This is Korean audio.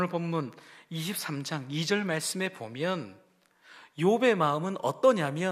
본문 23장 2절 말씀에 보면 욥의 마음은 어떠냐면